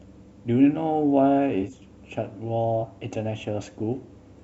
do you know where is Chatsworth International School